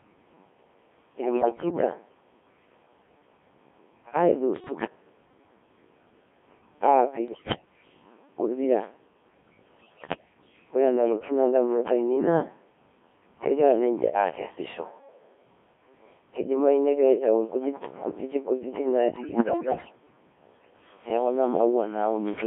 irmatunda aidosu aapik orpira. Ore enalotu naa indamunot ainei naa kegira ninche aakesisho. Kidimayu negira aitayu nkujit kutiti kutiti kutiti natii intonat e kuna maua naunitoi